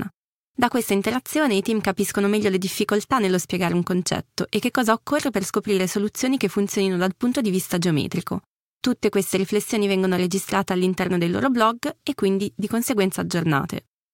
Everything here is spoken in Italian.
Da questa interazione i team capiscono meglio le difficoltà nello spiegare un concetto e che cosa occorre per scoprire soluzioni che funzionino dal punto di vista geometrico. Tutte queste riflessioni vengono registrate all'interno del loro blog e quindi di conseguenza aggiornate.